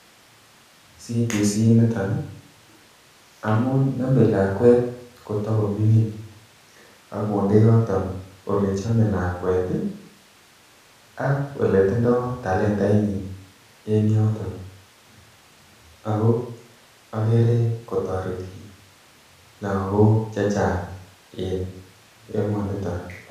CBC niton amun nome lakwet koto komingin ak konde yoton ole chome lakwet ii ak ole tindo talentainyin en yoton ako ogere kotoreti logok chechang en emoniton